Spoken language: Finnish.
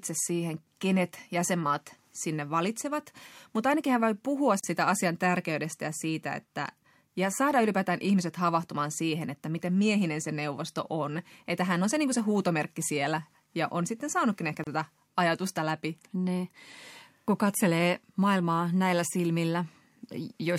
itse siihen, kenet jäsenmaat sinne valitsevat, mutta ainakin hän voi puhua sitä asian tärkeydestä ja siitä, että ja saada ylipäätään ihmiset havahtumaan siihen, että miten miehinen se neuvosto on. Että hän on se, niin kuin se huutomerkki siellä ja on sitten saanutkin ehkä tätä ajatusta läpi. Ne. Kun katselee maailmaa näillä silmillä, joista